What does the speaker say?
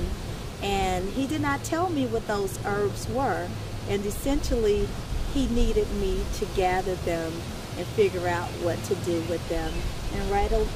and he did not tell me what those herbs were and essentially he needed me to gather them and figure out what to do with them and right